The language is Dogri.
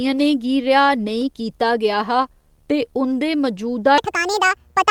यूनियनें गी रिहा नेईं कीता गेआ हा ते उं'दे मौजूदा ठकाने दा पता